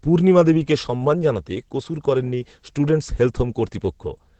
পূর্ণিমা দেবীকে সম্মান জানাতে কসুর করেনি স্টুডেন্টস হেলথ হোম কর্তৃপক্ষ